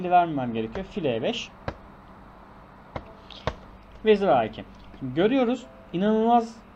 fili vermemem gerekiyor. Fil E5. Vezir A2. Şimdi görüyoruz inanılmaz